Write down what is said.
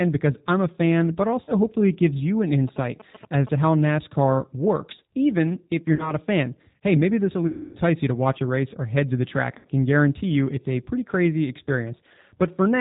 because I'm a fan, but also hopefully it gives you an insight as to how NASCAR works, even if you're a fan. Hey, maybe this will entice you to watch a race or head to the track. can guarantee you it's a pretty crazy experience. But for